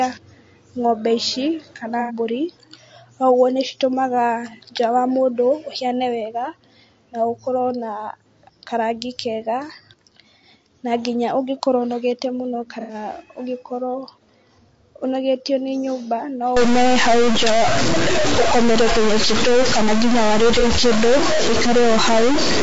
ng'ombe ici kana mbũri. Noguo nĩ citũmaga nja wa mũndũ ũhiane wega, na gũkorwo na karangi kega. Na nginya ũngĩkorwo ũnogete mũno kana ungĩkorwo ũnogetio nĩ nyũmba no ume hau nja ũkomere tũnyeki tũu, kana nginya warĩrĩre kĩndũ ũikare o hau.